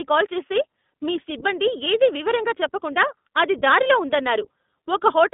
Call చేస్తే, మీ సిబ్బంది ఏదీ వివరంగా చెప్పకుండా అది దారిలో ఉందన్నారు. ఒక హోటల్